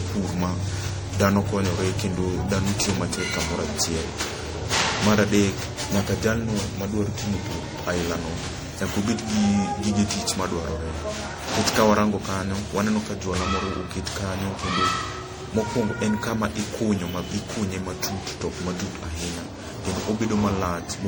pur ma dhano konyore kendo dhano tiyo matek kamoro achiel. Mar adek, nyaka jalno ma dwaro timo pur aila no, nyaka obed gi gige tich madwarore. Nikech ka warango kanyo, waneno ka juala moro oket kanyo. Kendo mokuongo en kama ikunyo ma, ikunye matut to ok matut ahinya. Kendo obedo malach,